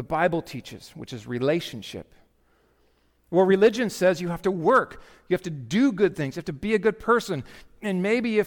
Bible teaches, which is relationship? Well, religion says you have to work, you have to do good things, you have to be a good person, and maybe if